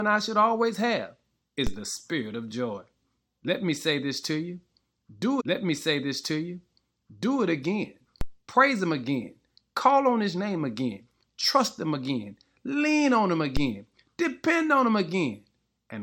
and I should always have is the spirit of joy. Let me say this to you. Do it again. Praise him again. Call on his name again. Trust him again. Lean on him again. Depend on him again. And